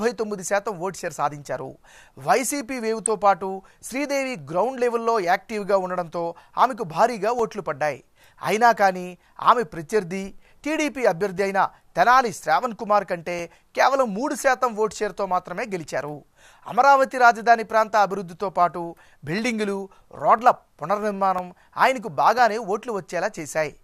తొమ్మిది శాతం vote share సాధించారు వైసీపీ వేవుతో పాటు శ్రీదేవి గ్రౌండ్ లెవెల్లో యాక్టివ్గా ఉండడంతో ఆమెకు భారీగా ఓట్లు పడ్డాయి అయినా కానీ ఆమె ప్రత్యర్థి టీడీపీ అభ్యర్థి అయిన తెనాలి శ్రావణ్ కుమార్ కంటే కేవలం మూడు శాతం ఓటు షేర్తో మాత్రమే గెలిచారు అమరావతి రాజధాని ప్రాంత అభివృద్ధితో పాటు బిల్డింగులు రోడ్ల పునర్నిర్మాణం ఆయనకు బాగానే ఓట్లు వచ్చేలా చేశాయి